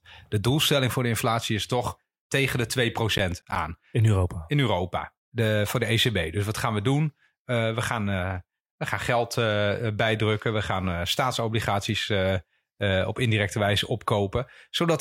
de doelstelling voor de inflatie is toch tegen de 2 procent aan. In Europa. In Europa. De, voor de ECB. Dus wat gaan we doen? Eh, we, gaan, eh, we gaan geld eh, bijdrukken. We gaan staatsobligaties op indirecte wijze opkopen. Zodat